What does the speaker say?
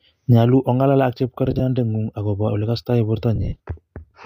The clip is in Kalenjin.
Nyolu ong'alal ak chepkerichot ndeng'un akobo ele kostoi bortonyi